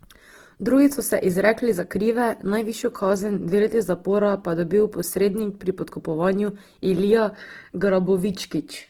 Drugi so se izrekli za krive, najvišjo kazen, dve leti zapora, pa je dobil posrednik pri podkupovanju Ilija Grabovičkić.